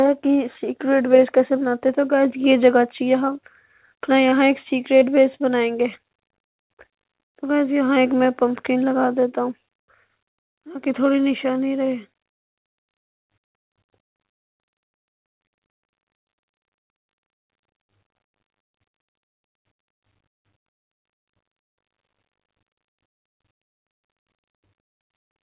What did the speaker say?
है कि secret base कैसे बनाते हैं तो गैस ये जगह अच्छी है हम अपना यहाँ एक सीक्रेट बेस बनाएंगे तो गैस यहाँ एक मैं पंपकिन लगा देता हूँ ताकि थोड़ी निशानी रहे